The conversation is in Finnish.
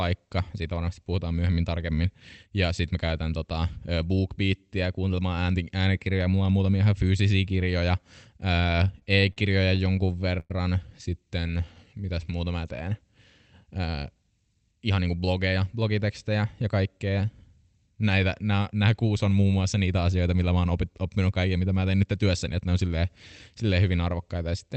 siitä varmasti puhutaan myöhemmin tarkemmin. Ja sitten mä käytän tota, BookBeatia kuuntelemaan äänti, äänikirjoja, mulla on muutamia ihan fyysisiä kirjoja, ää, e-kirjoja jonkun verran, sitten mitäs muuta mä teen. Ää, ihan niinku blogeja, blogitekstejä ja kaikkea. Näitä, nää, nää kuusi on muun muassa niitä asioita, millä mä oon opit, oppinut kaiken, mitä mä teen nyt työssäni, että ne on silleen, silleen hyvin arvokkaita. Ja sitten